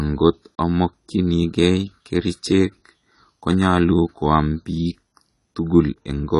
angot imokyinigei kerichek, konyalu koam biik tugul en